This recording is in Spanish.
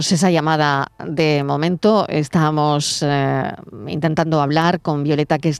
esa llamada de momento. Estábamos eh, intentando hablar con Violeta, que es